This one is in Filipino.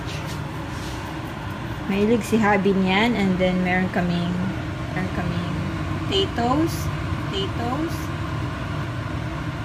Mahilig si Habi niyan. And then, meron kaming potatoes.